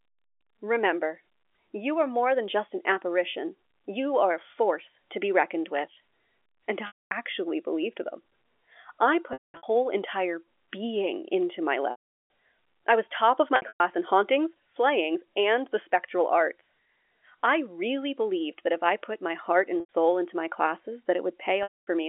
Remember, you are more than just an apparition. You are a force to be reckoned with. And actually believed them. I put my whole entire being into my lessons. I was top of my class in hauntings, slayings, and the spectral arts. I really believed that if I put my heart and soul into my classes that it would pay for me